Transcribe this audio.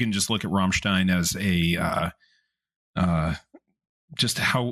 can just look at Rammstein as a, uh, uh just how